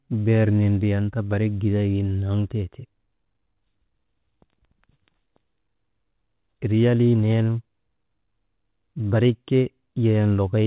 niin̰andaa yak jaa riyalii mbuujeenu n̰ilii